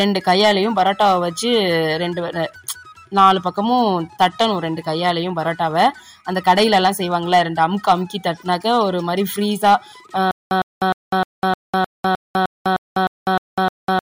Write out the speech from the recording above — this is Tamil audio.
ரெண்டு கையாலையும் பரோட்டாவை வச்சு ரெண்டு நாலு பக்கமும் தட்டணும் ரெண்டு கையாலையும் பரோட்டாவை அந்த கடையிலலாம் செய்வாங்களே ரெண்டு அமுக்கு அமுக்கி தட்டினாக்க ஒரு மாதிரி ஃப்ரீஸாக